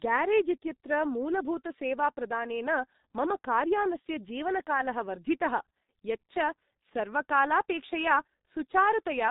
garage इत्यत्र मूलभूतसेवाप्रदानेन मम कार्यानस्य जीवनकालः वर्धितः, यच्च सर्वकालापेक्षया सुचारुतया